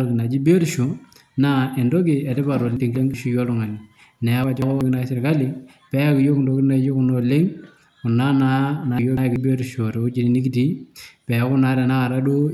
naji biotisho naa entoki etipat oleng' tenkishui oltung'ani. Neaku ajoki nai  sirkali peaki yiook intokitin naijo kuna oleng' kuna naa naaki yiok biotisho toowuejitin nikitii peaku naa tenakata duo